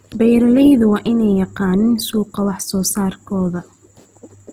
Beeraleydu waa inay yaqaaniin suuqa wax soo saarkooda.